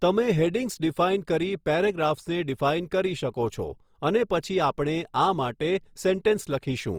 તમે headings define કરી પેરેગ્રાફસને ડીફાઇન કરી શકો છો અને પછી આપણે આ માટે સેન્ટેન્સ લખીશું.